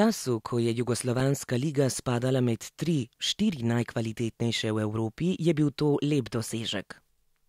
času, ko je jugoslovanska liga spadala med tri, štiri najkvalitetnejše v Evropi, je bil to lep dosežek.